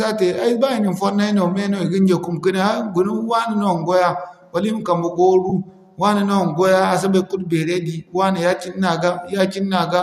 a te ay ba i na ni fonnay no mey no i ga ɲyaku ka ne ay guna waane no yongo ya wala i ma kambe gooru waane no yongo ya a si baikulu beeray di, waane ya-cine no a ga, ya-cine no a ga.